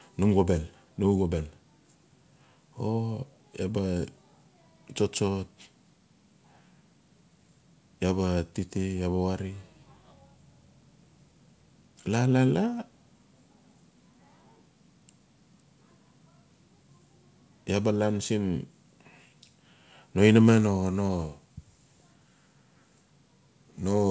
num xobel o iaa ba tsotso iaa ba titiiaa ba wari la-la-la iaa ba ian siin no inaman o no